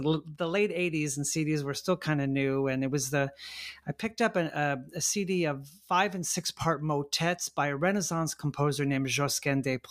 the late 80s and cds were still kind of new and it was the i picked up a, a, a cd of five and six part motets by a renaissance composer named josquin